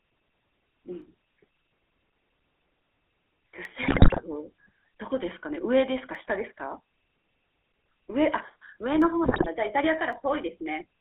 うん。デュッセルドルフ、どこですかね上ですか下ですか上、あ、上の方なんだ。じゃあ、イタリアから遠いですね。